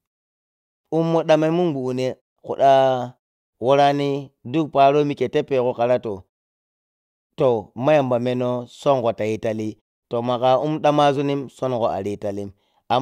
ummow ɗama mungbude khu ɗa worani duk paro wo mikkyeiyi te ppegho khara to to ma yamba me how songho tayi tali to makha umm ɗamazuni, sohjo ariyi tallin amma